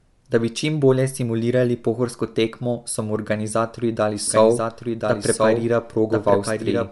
Da bi čim bolje simulirali pohorsko tekmo, so mu organizatorji dali sol, da preparira progo v Avstriji.